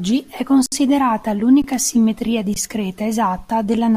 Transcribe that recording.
oggi è considerata l'unica simmetria discreta esatta della